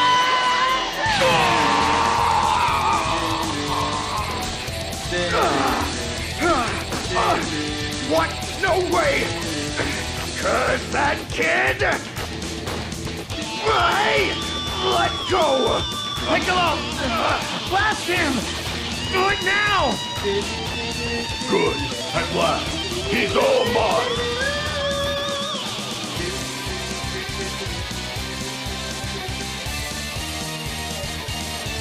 No way! Curse that kid... I... Let go! Piccolo! Blast him! Do it now! Good. At last. He's all mine!